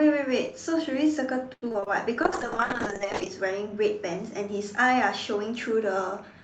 wait wait wait so should we circle two or what because the one on the left is wearing red pants and his eyes are showing through the